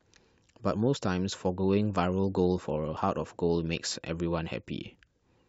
but most times foregoing viral gold for a heart of gold makes everyone happy